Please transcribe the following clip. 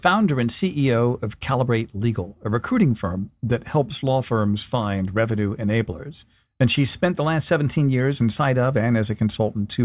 founder and CEO of Calibrate Legal, a recruiting firm that helps law firms find revenue enablers. And she spent the last 17 years inside of and as a consultant to